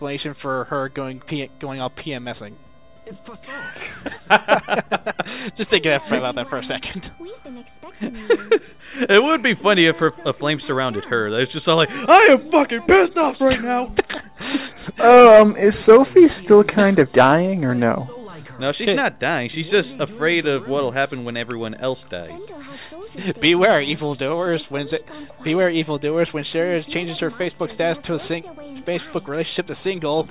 explanation for her going P going all PMSing. It's Just think about that for a second. it would be funny if her a flame surrounded her. That's just all like, I am fucking pissed off right now. Oh, um, is Sophie still kind of dying or no? No, she's not dying. She's just afraid of what'll happen when everyone else dies. Beware evildoers when Beware evildoers when Sherry changes her Facebook status to a Facebook relationship to single.